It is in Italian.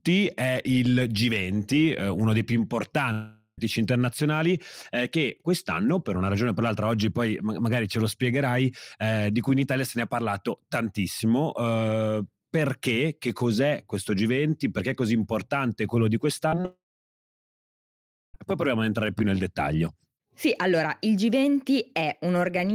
è il G20, eh, uno dei più importanti vertici internazionali eh, che quest'anno, per una ragione o per l'altra, oggi poi magari ce lo spiegherai, eh, di cui in Italia se ne ha parlato tantissimo. Eh, perché, che cos'è questo G20, perché è così importante quello di quest'anno Poi proviamo ad entrare più nel dettaglio. Sì, allora, il G20 è un